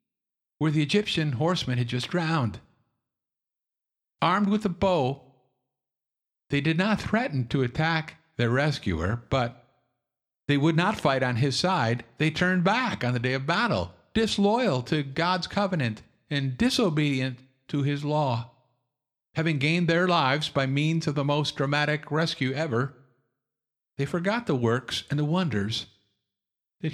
where the Egyptian horsemen had just drowned. Armed with a bow, they did not threaten to attack their rescuer, but they would not fight on his side. They turned back on the day of battle, disloyal to God's covenant and disobedient to his law. Having gained their lives by means of the most dramatic rescue ever, they forgot the works and the wonders that